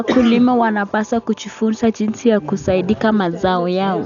Wakulima wanapaswa kujifunza jinsi ya kusindika mazao yao.